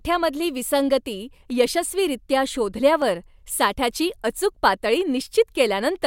साठ्यामधली विसंगती यशस्वीरित्या शोधल्यावर साठ्याची अचूक पातळी निश्चित केल्यानंतर